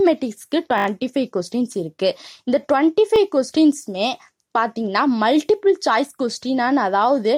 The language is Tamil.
மேத்தமெட்டிக்ஸ்க்கு டுவெண்ட்டி ஃபைவ் கொஸ்டின்ஸ் இருக்குது இந்த டுவெண்ட்டி ஃபைவ் கொஸ்டின்ஸுமே பார்த்தீங்கன்னா மல்டிபிள் சாய்ஸ் கொஸ்டின் அதாவது